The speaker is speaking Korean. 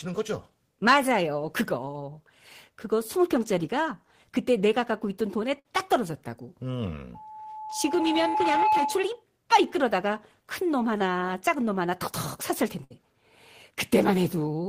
거죠? 맞아요. 그거. 그거 20평짜리가 그때 내가 갖고 있던 돈에 딱 떨어졌다고. 음. 지금이면 그냥 대출 이빠 이끌어다가 큰 놈 하나, 작은 놈 하나 톡톡 샀을 텐데. 그때만 해도